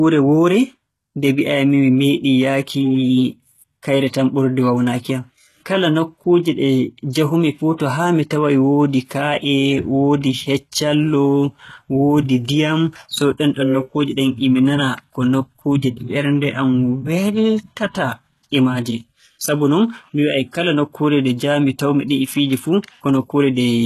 woore, nde mbi'aymi mi meeɗii yahki mi - kayre tan ɓurdi waawnaaki yam. Kala nokkuuje ɗe njahumi fuu to haa mi taway e woodi kaaƴe, woodi heccallo, woodi ndiyam. So ɗenɗon nokkuuje ɗen e mi nana ko nokkuuje ɓernde am weltata e maaje. Sabu non mi wi'ay kala nokkuure nde njah-mi taw-mi fiiji ɗii fuu, ko nokkuure nde